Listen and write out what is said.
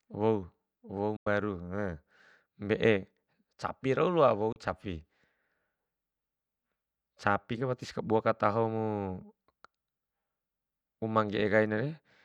wou, wou mbaru mbe'e. Capi rau loa wou capi, capi ka tis kabua katahomu uma rangge'e kainare,